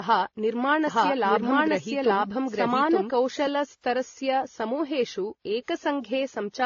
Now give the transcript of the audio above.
निर्माणस्य लाभं ग्रहीतुं समानकौशलस्तरस्य समूहेषु एकसङ्घे सञ्चारं